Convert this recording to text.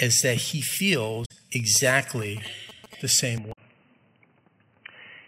is that he feels exactly the same